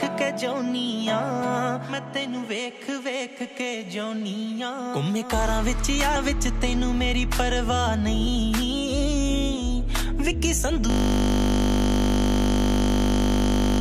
ਕੇ ਜੋਨੀਆਂ ਮੈਂ ਤੈਨੂੰ ਵੇਖ ਵੇਖ ਕੇ ਜੋਨੀਆਂ ਘੁੰਮੇ ਕਾਰਾਂ ਵਿੱਚ ਯਾਰਾਂ ਵਿੱਚ ਤੈਨੂੰ ਮੇਰੀ ਪਰਵਾਹ ਨਹੀਂ ਵਿੱਕੀ ਸੰਦੂਰ